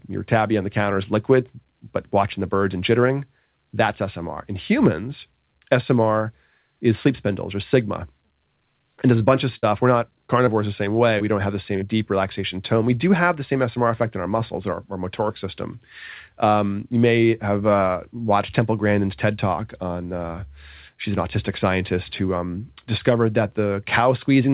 your tabby on the counter is liquid, but watching the birds and jittering, that's SMR. In humans, SMR is sleep spindles or sigma, and does a bunch of stuff. We're not Carnivores the same way. We don't have the same deep relaxation tone. We do have the same SMR effect in our muscles, our, our motoric system. Um, you may have uh, watched Temple Grandin's TED Talk on. Uh, she's an autistic scientist who um, discovered that the cow squeezing